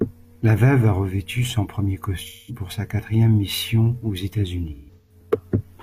La Veuve a revêtu son premier costume pour sa quatrième mission aux États-Unis.